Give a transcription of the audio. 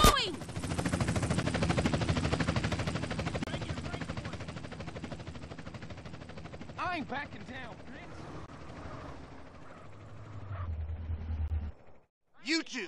YouTube